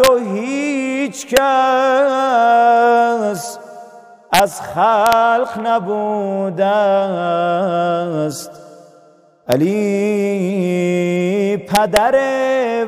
هیچ کس از خلق نبوده است علی پدر